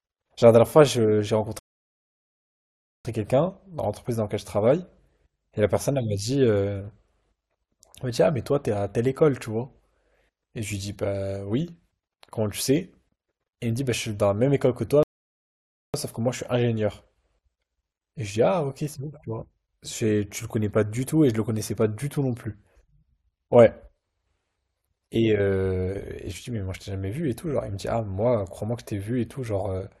Genre, La dernière fois, je- j'ai rencontré quelqu'un dans l'entreprise dans laquelle je travaille. Et la personne, elle m'a dit, euh, elle m'a dit, ah, mais toi, t'es à telle école, tu vois. Et je lui dis, bah oui. Quand on le sait, Et il me dit, bah, je suis dans la même école que toi, sauf que moi, je suis ingénieur. Et je dis, ah, ok, c'est bon, tu vois. C'est- Tu le connais pas du tout et je le connaissais pas du tout non plus. Ouais. Et, euh, et je lui dis, mais moi, je t'ai jamais vu et tout. Genre, il me dit, ah, moi, crois-moi que je t'ai vu et tout, genre, euh,